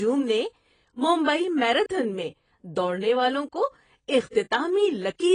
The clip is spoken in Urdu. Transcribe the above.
ہجوم نے ممبئی میراتھن میں دوڑنے والوں کو اختتامی لکیر